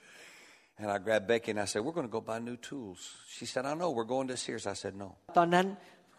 And I grabbed Becky and I said, We're going to go buy new tools. She said, I know, we're going to Sears. I said, No. ตอนนั้น